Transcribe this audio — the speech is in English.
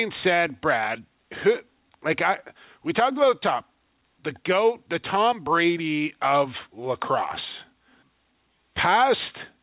said, Brad, who, like I, we talked about the top, the goat, the Tom Brady of lacrosse. Past,